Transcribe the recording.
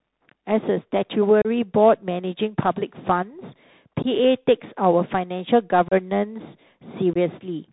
as a statutory board managing public funds P A takes our financial governance seriously